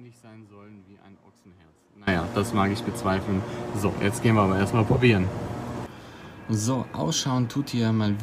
Naja, das mag ich bezweifeln. So, jetzt gehen wir aber erstmal probieren. So, ausschauen tut die mal